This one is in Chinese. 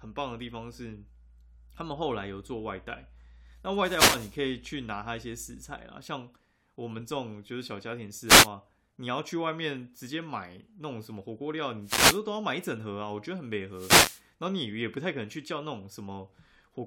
很棒的地方是，他们后来有做外带。那外带的话，你可以去拿它一些食材啦。像我们这种就是小家庭式的话，你要去外面直接买那种什么火锅料，你有时候都要买一整盒啊，我觉得很美合。然后你也不太可能去叫那种什么火